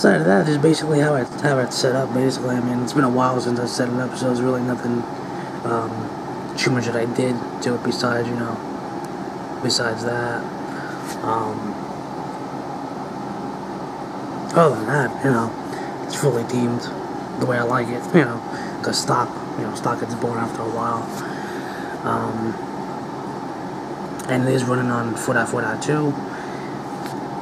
outside of that is basically how I how it's set up. Basically, I mean, it's been a while since I set it up, so there's really nothing um, too much that I did to it besides you know, besides that. Um, other than that, you know, it's fully themed the way I like it, you know, because stock, you know, stock gets bored after a while. Um, and it is running on foot out And